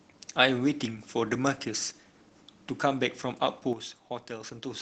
I am waiting for the Damarcus to come back from Outpost Hotel Sentosa